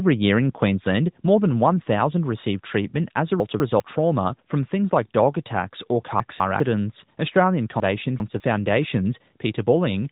every year in Queensland, more than 1,000 receive treatment as a result of trauma from things like dog attacks or car accidents. Australian Conservation Foundation's Peter Bulling